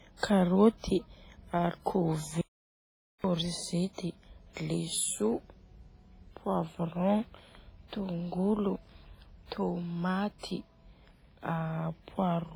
karôty, arkôvera, kôrzety, leso, pôavrogna, tongolo, tomaty, a pôarô.